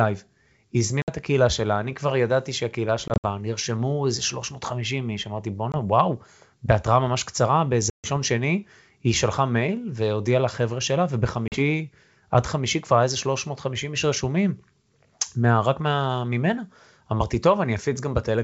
ללייב. היא הזמינה את הקהילה שלה, אני כבר ידעתי שהקהילה שלה באה, נרשמו איזה 350 איש, אמרתי, בואנה, וואו, בהתראה ממש קצרה, באיזה ראשון-שני, היא שלחה מייל והודיעה לחבר'ה שלה, ובחמישי, עד חמישי כבר היה איזה 350 איש רשומים, מה, רק מה, ממנה. אמרתי, טוב, אני אפיץ גם בטלגרם